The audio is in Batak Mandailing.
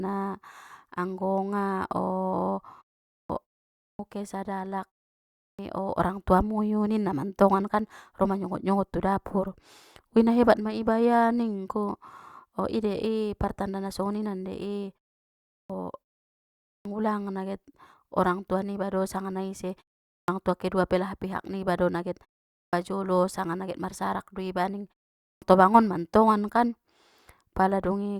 ninna, anggo ngga ke sadalak, kemei orangtua muyu ninna mantongkan, ro manyogot nyogot tu dapur, oi nahebat mei baya ningku, idei i partanda nasongonian dei i ulang na get orang tua niba do sanga naise, orang tua kedua pela- pihak niba do na get kepajolo sanga naget marsarak do iba ning tobang on mantongan kan, pala dungi